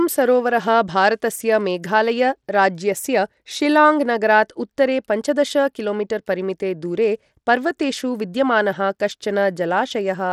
सरोवरः भारतस्य मेघालय राज्यस्य शिलाङ्ग् नगरात् उत्तरे पञ्चदश कि.मी.परिमिते दूरे पर्वतेषु विद्यमानः कश्चन जलाशयः